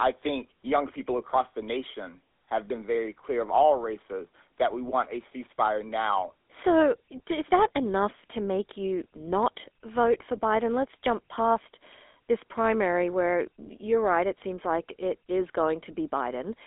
I think young people across the nation have been very clear of all races that we want a ceasefire now so, is that enough to make you not vote for Biden? Let's jump past this primary where you're right, it seems like it is going to be Biden.